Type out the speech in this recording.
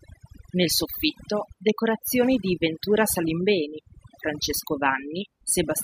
Nel soffitto decorazioni di Ventura Salimbeni, Francesco Vanni, Sebastiano